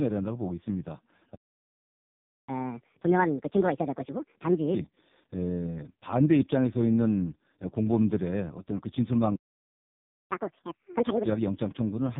된다고 보고 있습니다. 예, 분명한 그 증거가 있어야 될 것이고 단지 예, 반대 입장에 서 있는 공범들의 어떤 그 진술만 갖고 예, 검찰이 무리하게 영장 청구는 하지